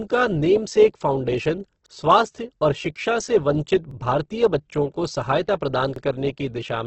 उनका namesake foundation स्वास्थ्य और शिक्षा से वंचित भारतीय बच्चों को सहायता प्रदान करने की दिशा